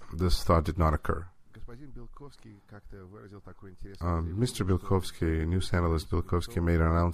this thought did not occur. Uh, Mr. Belkovsky, news analyst Belkovsky, made an